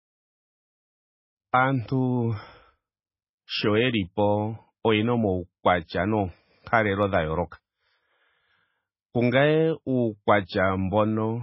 Aantu sho yelipo oyena omaukwatya noonkalelo dha yooloka. Kungame uukwatya mbono